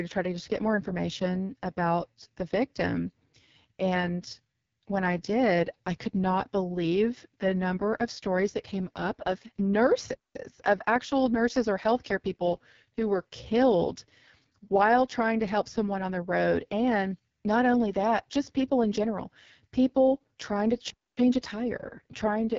to try to just get more information about the victim. And when I did, I could not believe the number of stories that came up of nurses, of actual nurses or healthcare people who were killed while trying to help someone on the road. And not only that, just people in general, people trying to change a tire, trying to,